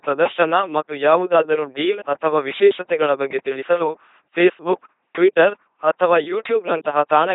ಪ್ರದರ್ಶನ ಮತ್ತು ಯಾವುದಾದರೂ ಡೀಲ್ ಅಥವಾ ವಿಶೇಷತೆಗಳ ಬಗ್ಗೆ ತಿಳಿಸಲು ಫೇಸ್ಬುಕ್, ಟ್ವಿಟರ್ ಅಥವಾ ಯೂಟ್ಯೂಬ್ನಂತಹ